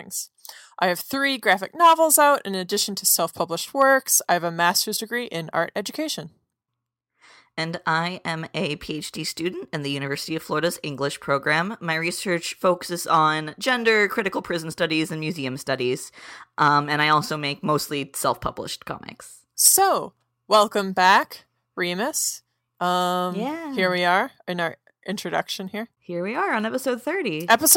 settings. I have three graphic novels out in addition to self published works. I have a master's degree in art education. And I am a PhD student in the University of Florida's English program. My research focuses on gender, critical prison studies, and museum studies. Um, and I also make mostly self published comics. So, welcome back, Remus. Um, yeah. Here we are in our introduction here. Here we are on episode 30. Episode